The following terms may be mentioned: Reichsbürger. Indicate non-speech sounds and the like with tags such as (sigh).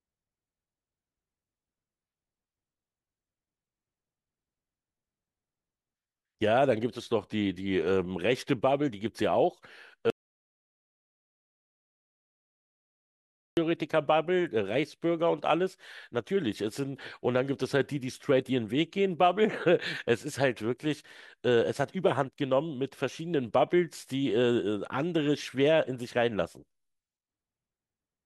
Ja, dann gibt es noch die, die ähm, rechte Bubble, die gibt's ja auch. Äh, Verschwörungstheoretiker-Bubble, äh, Reichsbürger und alles. Natürlich. Es sind, und dann gibt es halt die, die straight ihren Weg gehen, Bubble. (laughs) Es ist halt wirklich, äh, es hat Überhand genommen mit verschiedenen Bubbles, die äh, äh, andere schwer in sich reinlassen.